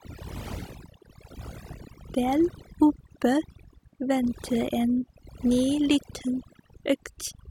Der oppe venter en ny liten økt